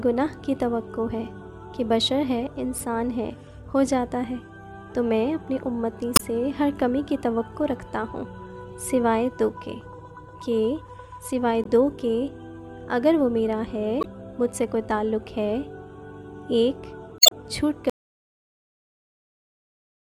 गुनाह की तो है कि बशर है इंसान है हो जाता है तो मैं अपनी उम्मती से हर कमी की तो रखता हूँ सिवाय दो के कि सिवाय दो के अगर वो मेरा है मुझसे कोई ताल्लुक़ है एक झूठ